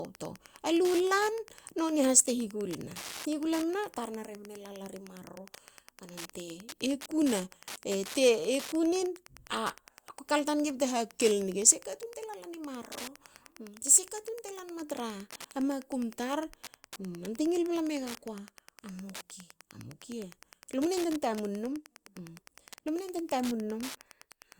hobto. a lulan noni has te higulna highule mne tarna rebne lala ri marro ba nonte kuna. te kunin. a ko kalta nigi bte hakel nigi esa katun te lala ni marro. Esa katun te lanma tra makum tar? Nonte ngil bla megaku a muki. A muki lumne yantuen tamun num.